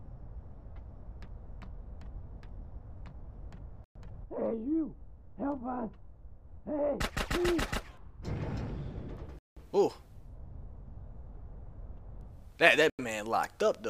Hey, you. Help us. Hey, please. Ooh. That, that man locked up,